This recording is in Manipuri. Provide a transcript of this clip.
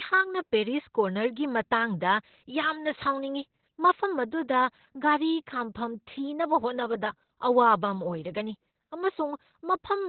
ꯑꯩꯍꯥꯛꯅ ꯄꯦꯔꯤꯁ ꯀꯣꯔꯅꯔꯒꯤ ꯃꯇꯥꯡꯗ ꯌꯥꯝꯅ ꯁꯥꯎꯅꯤꯡꯢ ꯫ ꯃꯐꯝ ꯑꯗꯨꯗ ꯒꯥꯔꯤ ꯈꯥꯝꯐꯝ ꯊꯤꯅꯕ ꯍꯣꯠꯅꯕꯗ ꯑꯋꯥꯕ ꯑꯃ ꯑꯣꯏꯔꯒꯅꯤ, ꯑꯃꯁꯨꯡ ꯃꯐꯝ